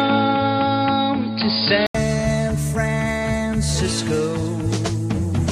come to San Francisco,